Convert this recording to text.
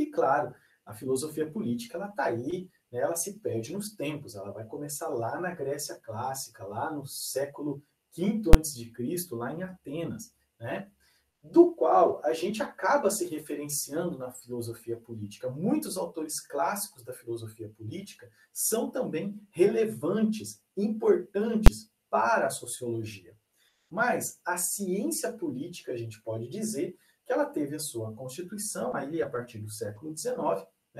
claro, a filosofia política ela está aí, né, ela se perde nos tempos, ela vai começar lá na Grécia clássica, lá no século V antes de Cristo, lá em Atenas, né? do qual a gente acaba se referenciando na filosofia política. Muitos autores clássicos da filosofia política são também relevantes, importantes para a sociologia. Mas a ciência política, a gente pode dizer que ela teve a sua constituição aí a partir do século XIX,